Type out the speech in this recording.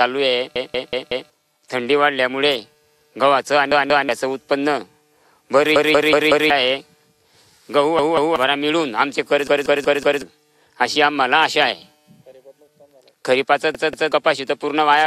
चालू आहे थंडी वाढल्यामुळे गव्हाचं आणि हरभऱ्याचं उत्पन्न भर येईल अशी आशा आहे गहू आणि हरभरा मिळून आमचे कर्ज तरी फिटतील अशी आम्हाला आशा आहे खरीपाचं तर म्हणजे कपाशी तर पूर्ण वाया